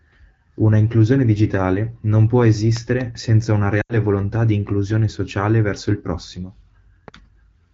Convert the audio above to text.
Una inclusione digitale non può esistere senza una reale volontà di inclusione sociale verso il prossimo.